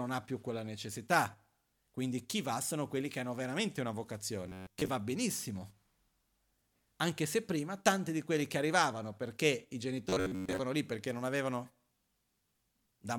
non ha più quella necessità. Quindi chi va sono quelli che hanno veramente una vocazione, che va benissimo. Anche se prima tanti di quelli che arrivavano perché i genitori li mettevano lì perché non avevano da